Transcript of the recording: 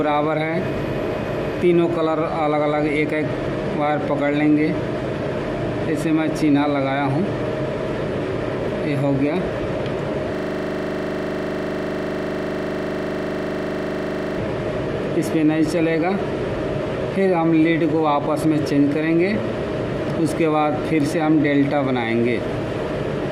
बराबर है तीनों कलर अलग अलग एक एक वायर पकड़ लेंगे इसे मैं चीना लगाया हूँ ये हो गया इस पर नहीं चलेगा फिर हम लीड को आपस में चेंज करेंगे उसके बाद फिर से हम डेल्टा बनाएंगे